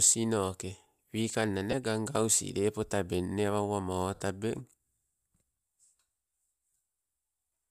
osinoke wikanna nee gaugausi lepo tabeng, ene awa owanao o tabeng.